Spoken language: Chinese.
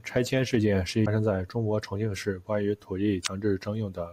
拆迁事件是生在中国重庆市关于土地强制征用的